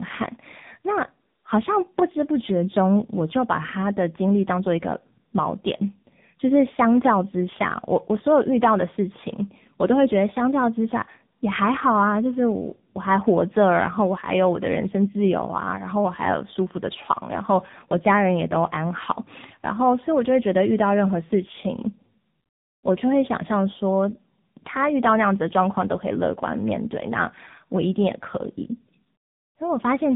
撼。那好像不知不觉中，我就把他的经历当做一个锚点，就是相较之下，我我所有遇到的事情，我都会觉得相较之下也还好啊，就是我。我还活着，然后我还有我的人身自由啊，然后我还有舒服的床，然后我家人也都安好，然后所以，我就会觉得遇到任何事情，我就会想象说，他遇到那样子的状况都可以乐观面对，那我一定也可以。当我发现